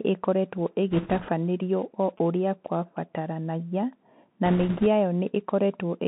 ĩkoretwo ĩgĩtabanĩrio o ũrĩa kwabataranagia, na mĩingĩ yayo nĩ ĩkoretwo